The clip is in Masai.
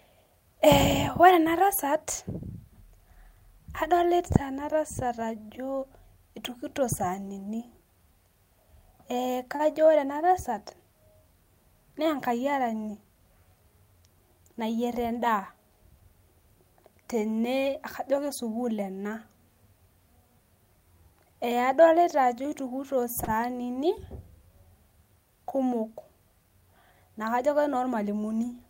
Ee ore ebatasat adolta enatasat ajo itukito saanini kajo ore enatasat na enkayiarani nayier endaa tene kajo lesukul ena adolta ajo itukito saanini kumok kajo enormalimuni